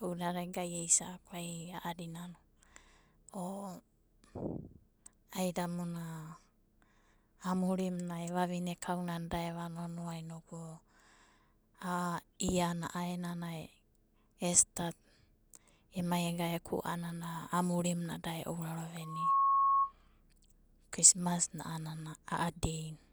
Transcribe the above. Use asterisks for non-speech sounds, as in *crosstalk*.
ba'unanai o gai eisa'aku ai a'adinano. O aidamuna, amurimuna evavine kaunana da eva nonoa inoku a'a iana a'aenanai e stat emai ega eku'a *unintelligible* amurimuna da enouraro venia. Krismas na a'anana a'a deina